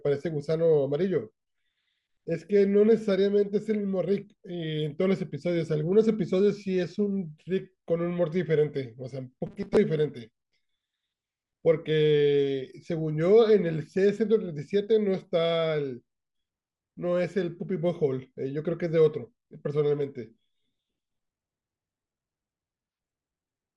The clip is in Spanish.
parece gusano amarillo, Es que no necesariamente es el mismo Rick eh, en todos los episodios. Algunos episodios sí es un Rick con un Morty diferente, o sea, un poquito diferente. Porque según yo, en el C-137 no está el, no es el Puppy Butthole. eh, yo creo que es de otro, eh, personalmente.